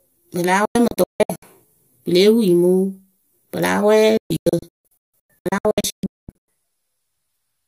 Pɨ láa wɛ mɨ tʊwɛɛ pɨ lée wi mʊ pɨ láa wɛɛ tuyǝ a láa wɛɛ wɨsiɛkpǝ.